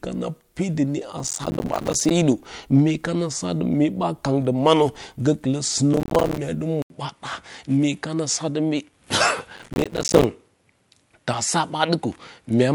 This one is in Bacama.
kana pedone a sa di ba ɗa se hidə mye kana sa mye ɓa kandə manə gokɨlə sunə ma mya dɨ mwo ɓa ɗa myekana sa dɨ mye mye ɗa soungu tasu ɓa dɨkə mya